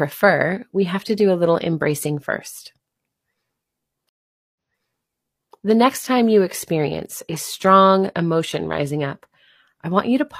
prefer, we have to do a little embracing first. The next time you experience a strong emotion rising up, I want you to